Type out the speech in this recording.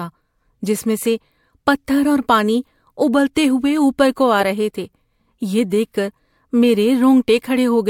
جس میں سے پتھر اور پانی ابلتے ہوئے اوپر کو آ رہے تھے، یہ دیکھ کر میرے رونگٹے کھڑے ہو